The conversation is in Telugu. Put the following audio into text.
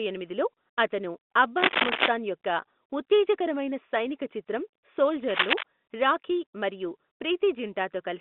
ఎనిమిదిలో, అతను అబ్బాస్ ముస్తాన్ యొక్క ఉత్తేజకరమైన సైనిక చిత్రం సోల్జర్ లో రాఖీ మరియు ప్రీతి జింటాతో